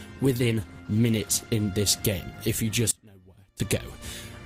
within minutes in this game, if you just to go?